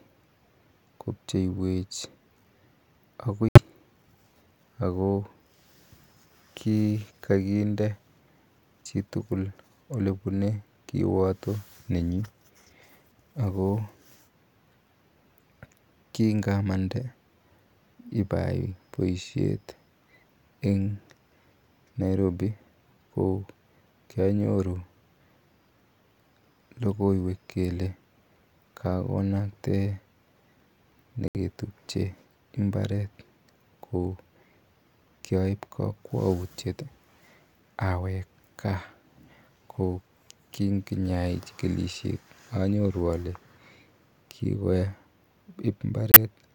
kobcheiech agui Ako kikakinde chitugul olebune, kiwato nenyin, Ako kingamande ibayaibaishet en Nairobi ko kianyoru logoiwek kele kagonaktae neketubche imbaret ko kiaib kakwautiiet awek gaa. Ko kiayai chikilisiet ih anyoru ale kikoib imbaret